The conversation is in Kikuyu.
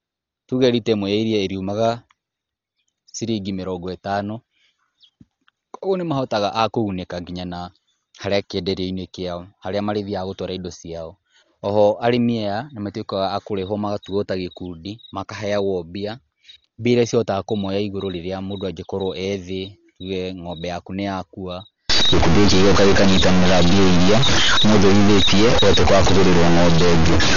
tuge rita ya iria ĩrĩumaga ciringi mĩrongo ĩtano, ũgwo nĩ mahotaga akũgunĩka nginya na harĩa kĩenderio-inĩ kĩao harĩa marĩthiaga gũtwara indo ciao, oho arĩmi nĩmatwĩkaga akũrehwo magatuo ta gĩkundi makaheagwo mbia, mbia iria cihotaga kũmoya igũrũ rĩrĩa mũndũ angĩkorwo e thĩ , tuge ng´ombe yaku nĩ yakua, gĩkundi gĩkĩ gĩgoka gĩkanyitanĩra mbia iria mwonjorithĩtie ũgatwĩka wa kũgũrĩrwo ng´ombe ĩngĩ,